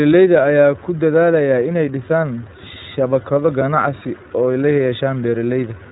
Beeralayda ayaa ku dadaalaya inay dhisaan shabakado ganacsi oo ay la yeeshaan beeralayda.